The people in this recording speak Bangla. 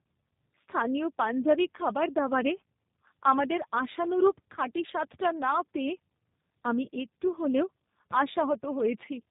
স্থানীয় পাঞ্জাবী খাবারদাবারে আমাদের আশানুরূপ খাঁটি স্বাদটা না পেয়ে আমি একটু হলেও আশাহত হয়েছি।